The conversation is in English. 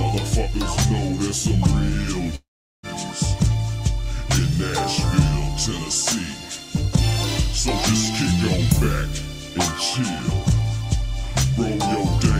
motherfuckers know there's some real G's in Nashville, Tennessee. So just kick your back and chill. Roll your dank